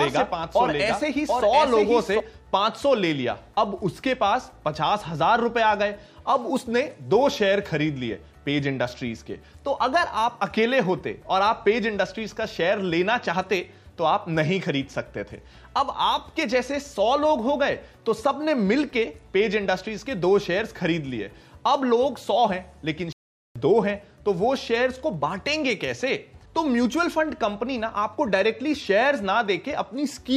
से 500 लेगा और ऐसे ही 100 लोगों से 500 ले लिया अब उसके पास पचास हजार रुपए आ गए अब उसने दो शेयर खरीद लिए पेज इंडस्ट्रीज के तो अगर आप अकेले होते और आप पेज इंडस्ट्रीज का शेयर लेना चाहते तो आप नहीं खरीद सकते थे अब आपके जैसे 100 लोग हो गए तो सबने मिलके पेज इंडस्ट्रीज के दो शेयर्स खरीद लिए अब लोग 100 हैं लेकिन दो हैं तो वो शेयर्स को बांटेंगे कैसे तो म्यूचुअल फंड कंपनी ना आपको डायरेक्टली शेयर्स ना देके अपनी स्कीम